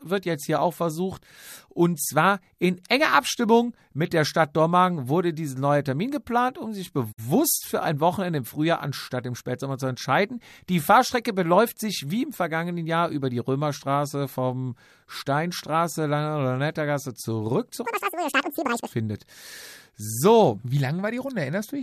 wird jetzt hier auch versucht. Und zwar in enger Abstimmung mit der Stadt Dormagen wurde dieser neue Termin geplant, um sich bewusst für ein Wochenende im Frühjahr anstatt im Spätsommer zu entscheiden. Die Fahrstrecke beläuft sich wie im vergangenen Jahr über die Römerstraße vom Steinstraße, oder Nettergasse zurück zur Römerstraße, wo der Start- und Zielbereich befindet. So. Wie lang war die Runde? Erinnerst du dich